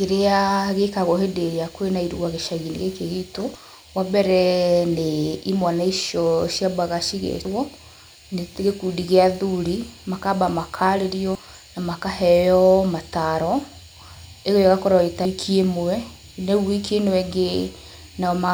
kĩrĩa gĩkagwo hĩndĩ ĩrĩa kwĩna irua gĩcagi gĩkĩ gitũ, wa mbere nĩ imwana icio ciambaga cigetwo nĩ gĩkundi gĩa athuri makamba makarĩrio makahep mataro ĩyo ĩgakorwo ĩta wiki ĩmwe, wiki ĩno ĩngĩ